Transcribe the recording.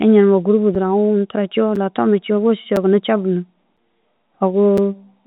Iña numoo gûrubu duro aũ woši ciwoo ginna cabduntu awu